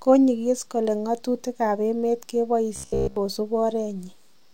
konyigis kole ngatutik ab emet keboisien kosup oret nyin